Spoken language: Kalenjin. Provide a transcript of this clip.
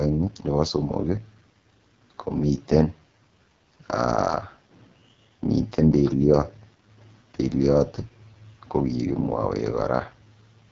nebo somok komiten Beloit, Beliot kokikimwowech kora